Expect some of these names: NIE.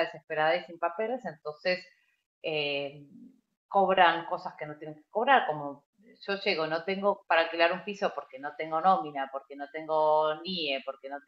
desesperada y sin papeles, entonces eh, cobran cosas que no tienen que cobrar, como yo llego, no tengo para alquilar un piso porque no tengo nómina, porque no tengo NIE, porque no